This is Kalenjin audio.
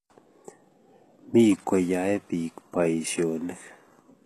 Mi koyae biik baisionik